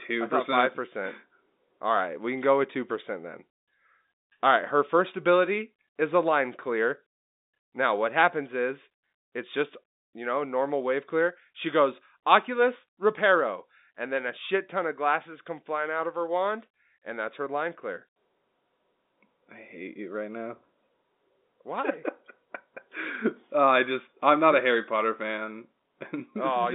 2%. 5%. All right, we can go with 2% then. All right, her first ability is a line clear. Now, what happens is it's just, you know, normal wave clear. She goes, Oculus Reparo. And then a shit ton of glasses come flying out of her wand, and that's her line clear. I hate you right now. Why? uh, I just, I'm not a Harry Potter fan. this oh, is